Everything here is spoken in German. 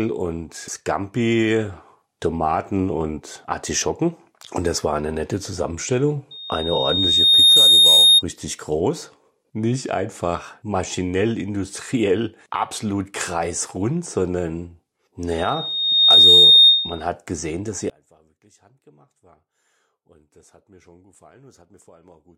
und Scampi, Tomaten und Artischocken. Und das war eine nette Zusammenstellung. Eine ordentliche Pizza, die war auch richtig groß. Nicht einfach maschinell, industriell, absolut kreisrund, sondern naja, also man hat gesehen, dass sie einfach wirklich handgemacht war. Und das hat mir schon gefallen und es hat mir vor allem auch gut